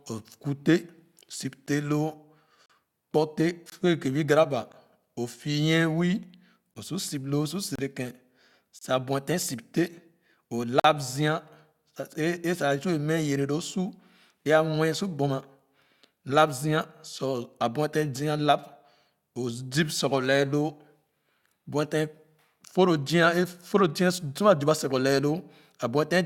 o ku teh sip teh loo kpu teh wee keki ogaraba o fiinyeẽ wii o su sip loo su sere kẽn sa bue feh sip teh o lap zia su ẽ ye mee yere loo su a mue su boma lap zia su a bue ten zia lap o gib sorgho lee loo buefen fo loo zia a sor waa gib ba sorgho lee loo a bueten